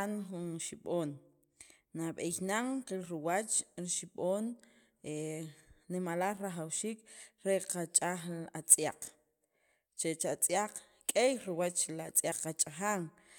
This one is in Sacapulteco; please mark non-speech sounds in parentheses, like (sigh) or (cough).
jun xib'on nab'eey nan qiil riwach el xib'oon (hesitation) nimalaaj rajawxiik re qa chaj jun atziaaq' chech atziaaq' k'eey riwach la atziaaq' kach'ajaan